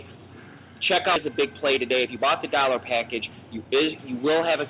check out has a big play today. If you bought the dollar package, you is you will have a